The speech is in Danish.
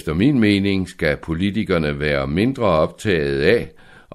min mening skal politikerne være mindre optaget af,